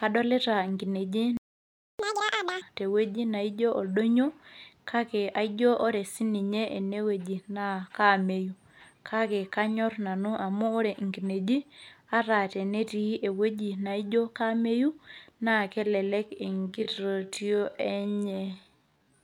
Kadolita inkineji nagira adaa tewueji naijo oldonyo, kake aijo ore sininye enewueji naa kaameyu. Kake kanyor nanu amu ore inkineji, ata tenetii ewueji naijo kaameyu, na kelelek enkitotio enye.